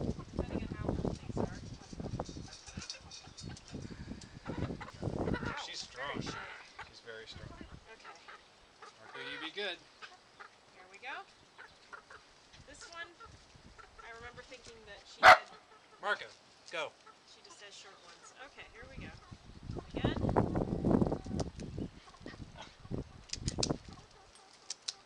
depending on how old things are. She's strong. Very She's very strong. Okay. Marco, you be good. Here we go. This one, I remember thinking that she had. Marco, go. She just has short ones. Okay, here we go.